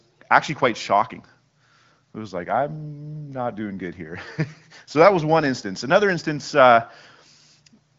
actually quite shocking. It was like, I'm not doing good here. so that was one instance. Another instance, uh,